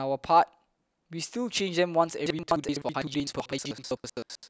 our part we still change them once every two days for hygiene purposes